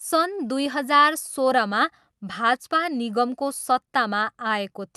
सन् दुई हजार सोह्रमा भाजपा निगमको सत्तामा आएको